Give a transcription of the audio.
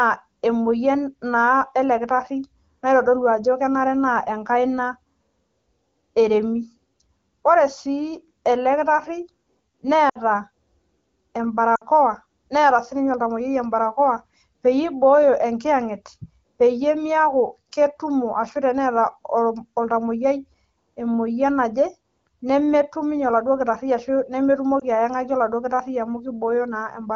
emoyian naa ele kitarii naitodolu Ajo kenare naa enkaina eremi ore sii enkae toki ore sii ele kitarii netaa ebarakowa netaa sininye olntamuoyiai ebarakowa pee eiboyoo enkiyenget lee meeku ketumoki ashu tenemeta olntamuoyiai emoyian naaje nemetum oladuo kitarii ashu nemetumoki ayangaki amu kibooyo ebarakowa